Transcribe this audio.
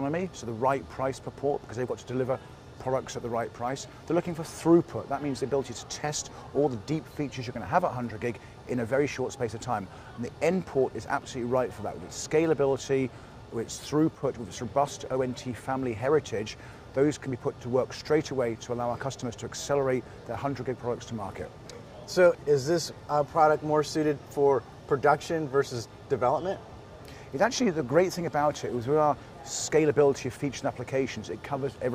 economy, so the right price per port because they've got to deliver products at the right price. They're looking for throughput. That means the ability to test all the deep features you're going to have at 100 gig in a very short space of time. And the NPort is absolutely right for that with its scalability, with its throughput with its robust ONT family heritage, those can be put to work straight away to allow our customers to accelerate their 100 gig products to market. So is this a product more suited for production versus development? It actually, the great thing about it was with our scalability of features and applications. It covers